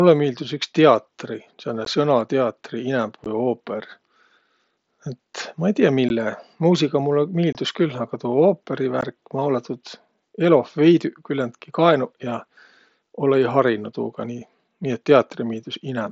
Mullõ miildüs iks tiatri, sääne sõnatiatri, inämb ku oopõr. Et ma ei tiiäq, mille. Muusiga mullõ miildüs külh, a tuu oopõrivärk, ma olõ tuud eloh veidüq küländki kaenuq ja olõ-õi harinuq tuuga nii.